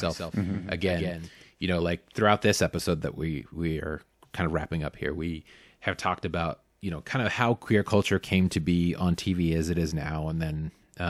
myself mm-hmm. again, you know, like throughout this episode that we we are kind of wrapping up here, we have talked about you know kind of how queer culture came to be on TV as it is now, and then